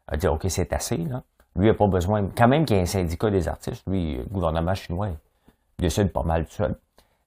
a dit OK, c'est assez. Lui, il n'a pas besoin. Quand même qu'il y a un syndicat des artistes, lui, le gouvernement chinois, décide pas mal tout seul.